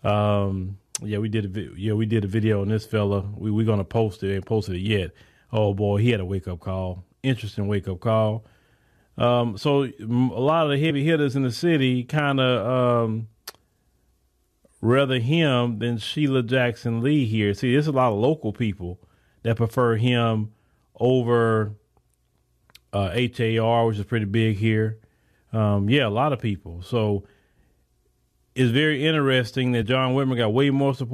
Um, yeah, we did a vi- yeah we did a video on this fella. We we gonna post it. Ain't posted it yet. Oh boy, he had a wake up call. Interesting wake up call. Um, so a lot of the heavy hitters in the city kind of um, rather him than Sheila Jackson Lee here. See, there's a lot of local people that prefer him over uh, HAR, which is pretty big here. Um, yeah, a lot of people. So it's very interesting that John Whitmire got way more support